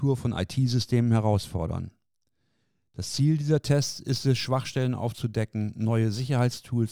von IT-Systemen herausfordern. Das Ziel dieser Tests ist es, Schwachstellen aufzudecken, neue Sicherheitstools